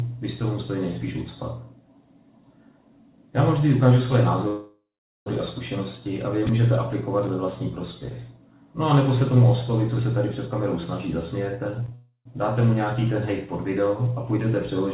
byste ho museli nejspíš ucpat. Já vám vždy ukážu svoje názory a zkušenosti a vy je můžete aplikovat ve vlastní prospěch. No a nebo se tomu oslovit, co se tady před kamerou snaží, zasmějete, dáte mu nějaký ten hejt pod video a půjdete přeložit